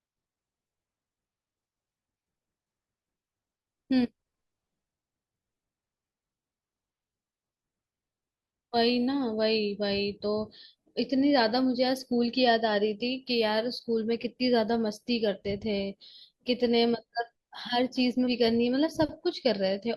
वही ना वही वही तो इतनी ज्यादा मुझे यार स्कूल की याद आ रही थी कि यार स्कूल में कितनी ज्यादा मस्ती करते थे कितने मतलब हर चीज में भी करनी है मतलब सब कुछ कर रहे थे